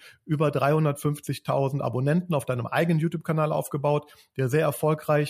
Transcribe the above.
über 350.000 Abonnenten auf deinem eigenen YouTube-Kanal aufgebaut, der sehr erfolgreich